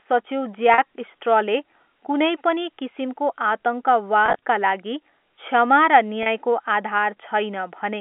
सचिव ज्याक स्ट्रले 'कुनै पनि किसिमको आतङ्कवादका लागि क्षमा र न्यायको आधार छैन' भने।